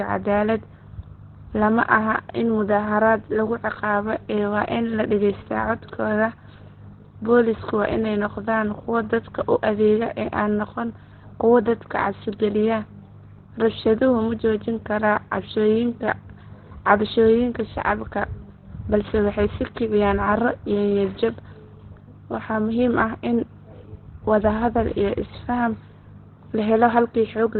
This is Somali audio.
caddaalad, lama aha in mudaaharaad lagu ciqaabo ee waa in la dhagaystaa codkooda. Boolisku waa inay noqdaan kuwa dadka u adeega ee aan noqon kuwo dadka cabsigaliya. Rabshaduhu ma joojin karaan cabashooyinka shacabka balse waxay sii kiciyaan caro iyo niyad jab. Waxaa muhiim ah in wada hadal iyo isfaham la helo halkii xoog